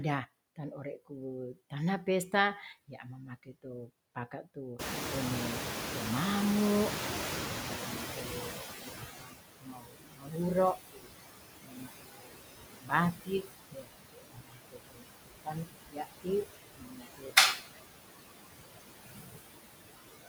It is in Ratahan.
tan ore' ku tana pesta ya amamaketu paka tuune tu mamu warna to mawuro' wone tu batik te takame ku, ton ya' ti namake tu